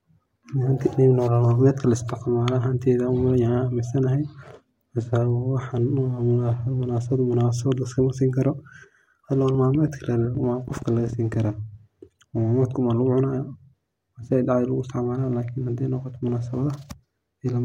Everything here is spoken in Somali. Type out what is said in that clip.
Waa wax nololmadkena la isticmalo ayan aminsanahay, waxana munasabad laiskama sini karo ,nolol malmedka unba qofka laag sini karaa ,dahdha lagu isticmalo hadey noqoto munasabadaha maila